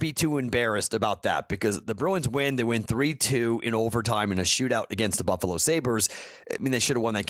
be too embarrassed about that because the Bruins win. They win 3 2 in overtime in a shootout against the Buffalo Sabres. I mean, they should have won that